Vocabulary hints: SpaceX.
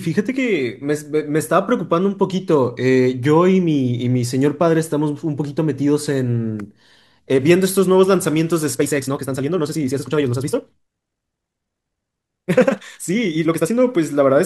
fíjate que me, es- me- me estaba preocupando un poquito. Eh, yo y mi, y mi señor padre estamos un poquito metidos en eh, viendo estos nuevos lanzamientos de SpaceX, ¿no? Que están saliendo. No sé si, si has escuchado de ellos, ¿los has visto? Sí, y lo que está haciendo, pues la verdad es